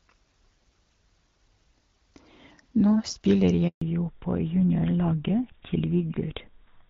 - Nå spiller jeg jo på juniorlaget til Vigør.